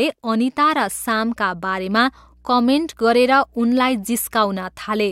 अनिता र सामका बारेमा कमेन्ट गरेर उनलाई जिस्काउन थाले।